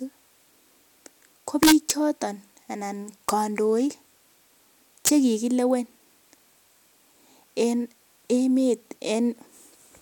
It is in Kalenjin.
ko bik choton anan kondoik chekikilewen en emet en